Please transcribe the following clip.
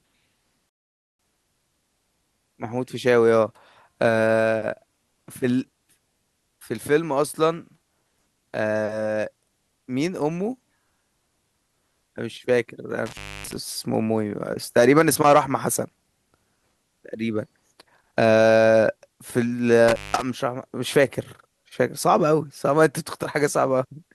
محمود الفيشاوي اه آه، في ال... في الفيلم اصلا آه مين امه أنا مش فاكر انا اسم امه ايه بس تقريبا اسمها رحمة حسن تقريبا آه في ال... مش رحمة مش فاكر مش فاكر صعب قوي صعب انت تختار حاجة صعبة